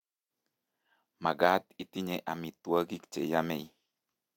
Makaat itenyei amitwokik che yamei